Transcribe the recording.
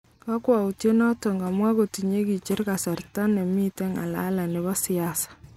Kokwoutyet noton, kamwa, kotinye kicher kasarta nemiten ngalalet nebo siasa.